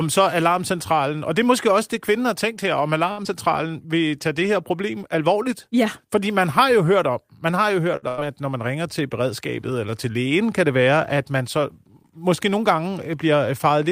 om så alarmcentralen, og det er måske også det, kvinden har tænkt her, om alarmcentralen vil tage det her problem alvorligt. Ja. Fordi man har jo hørt om, man har jo hørt om, at når man ringer til beredskabet eller til lægen, kan det være, at man så måske nogle gange øh, bliver øh, faret